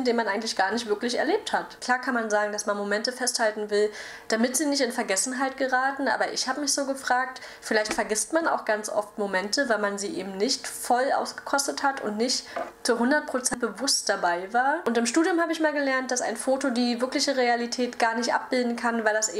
den man eigentlich gar nicht wirklich erlebt hat. Klar kann man sagen, dass man Momente festhalten will, damit sie nicht in Vergessenheit geraten, aber ich habe mich so gefragt, vielleicht vergisst man auch ganz oft Momente, weil man sie eben nicht voll ausgekostet hat und nicht zu 100% bewusst dabei war. Und im Studium habe ich mal gelernt, dass ein Foto die wirkliche Realität gar nicht abbilden kann, weil das eben